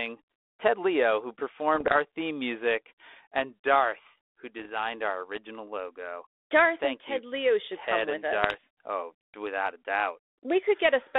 Ted Leo, who performed our theme music, and Darth, who designed our original logo. Darth Thank and Ted you, Leo should Ted come with us. Darth. Oh, without a doubt. We could get a